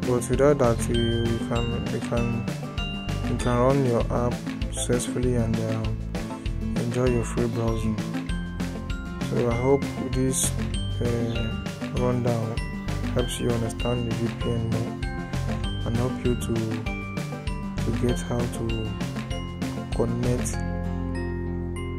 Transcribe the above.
but without that you, you can you can you can run your app successfully and um, enjoy your free browsing. So I hope this uh, rundown helps you understand the VPN more and help you to to get how to connect